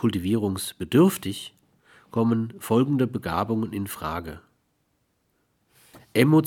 kultivierungsbedürftig kommen folgende Begabungen in Frage.